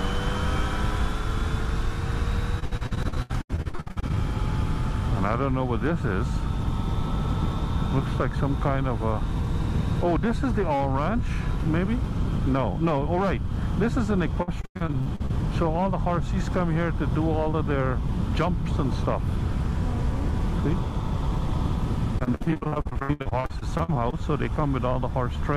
And I don't know what this is looks like some kind of a oh this is the all ranch maybe no no all right this is an equestrian so all the horses come here to do all of their jumps and stuff see and the people have to bring the horses somehow so they come with all the horse